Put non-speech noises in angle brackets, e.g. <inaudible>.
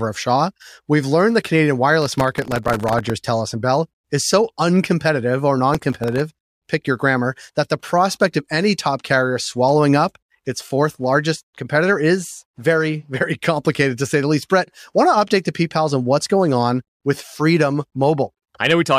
of Shaw, we've learned the Canadian wireless market led by Rogers, TELUS, and Bell is so uncompetitive or non competitive, pick your grammar, that the prospect of any top carrier swallowing up its fourth largest competitor is very, very <laughs> complicated to say the least. Brett, want to update the Peak Pals on what's going on with Freedom Mobile? I know we talk